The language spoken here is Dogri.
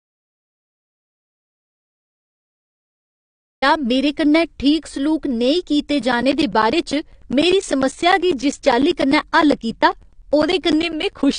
आसेआ मेरे कन्नै ठीक सलूक नेईं कीते जाने दे बारे च मेरी समस्या गी जिस चाल्ली कन्नै हल्ल कीता, ओह्दे कन्नै में खुश